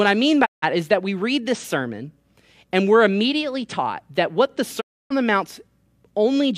what I mean by that is that we read this sermon and we're immediately taught that what the Sermon the Mount's only